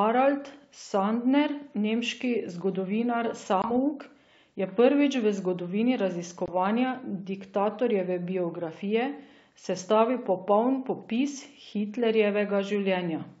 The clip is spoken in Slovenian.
Harald Sandner, nemški zgodovinar samouk, je prvič v zgodovini raziskovanja diktatorjeve biografije sestavil popoln popis Hitlerjevega življenja.